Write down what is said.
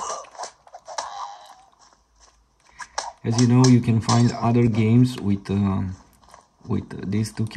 As you know, you can find other games with um, with these two